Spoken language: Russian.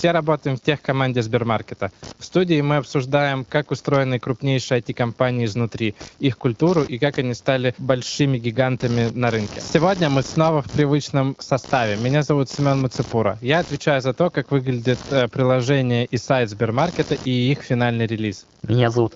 все работаем в тех команде Сбермаркета. В студии мы обсуждаем, как устроены крупнейшие IT-компании изнутри, их культуру и как они стали большими гигантами на рынке. Сегодня мы снова в привычном составе. Меня зовут Семен Мацепура. Я отвечаю за то, как выглядит э, приложение и сайт Сбермаркета и их финальный релиз. Меня зовут